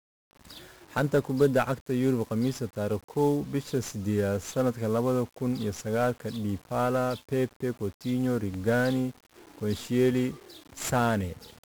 Xanta Kubadda Cagta Yurub Khamiista tariq kow bisha sidedad sanadka labada kun iyo sagalka Dybala, Pepe, Coutinho, Rugani, Koscielny, Sane